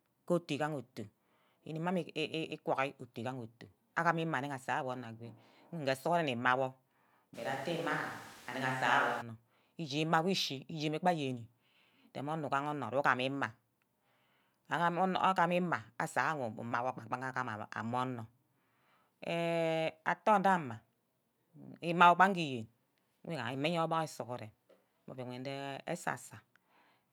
ke oti igaha oti, inimhe ame gwagi ke otigaha oti, agame ima anighe esa wor mme nge sughuren ima wor but atte ima agam anege asa wor onor ishi-ima gu ishi ijeme kpa ayene rem onor ishi-ima gu ishi ijeme kpa ayene rem onor ugaha onor ugameh ima agam ima asor wor umo gbege ama onor eh ette onor amah ima gba nge iyen mege obuk sughuren mme oven nde asa-sa